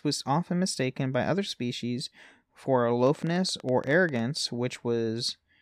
was often mistaken by other species for aloofness or arrogance, which was